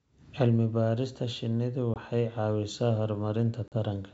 Cilmi-baarista shinnidu waxay caawisaa horumarinta taranka.